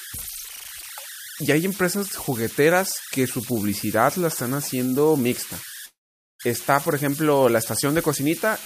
y hay empresas jugueteras que su publicidad la están haciendo mixta. Está, por ejemplo, la estación de cocinita